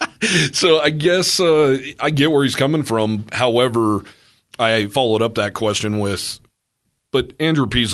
so I guess uh, I get where he's coming from. However, I followed up that question with, but Andrew Peasley's